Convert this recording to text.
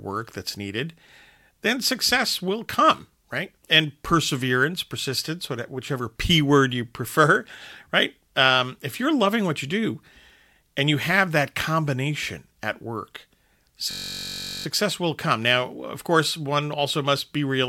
work that's needed, then success will come, right? And perseverance, persistence, whichever P word you prefer, right? Um, if you're loving what you do and you have that combination at work, success will come. Now, of course, one also must be